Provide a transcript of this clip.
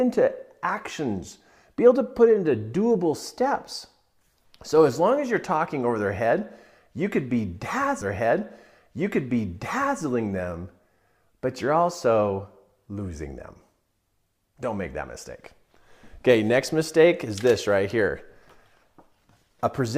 into actions, be able to put it into doable steps. So as long as you're talking over their head, you could be dazzling them, but you're also losing them. Don't make that mistake. Okay, next mistake is this right here. A